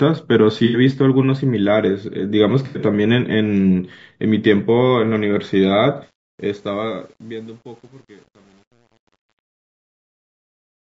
pero sí visto algunos similares. Eh, digamos también en, en, en mi tiempo en la universidad estaba viendo un poco porque también hice mi trabajo de grado pues, en temas de, de bio-